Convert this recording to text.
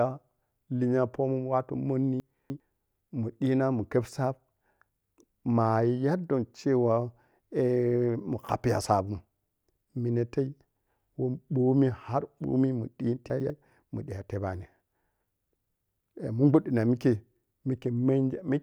linya pomowatu monni mu ɓina mu keb sab ma yaddon cema eh mu kappo ya sabidhi minete koh bomi har bomi munɓitiya muɓiya tebbani eh mugbu chin mikhe mikhe mengi mikhe